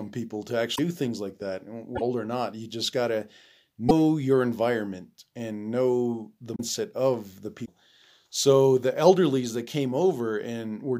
people to actually do things like that, whether old or not. You just gotta know your environment and know the mindset of the people. So the elderlies that came over and were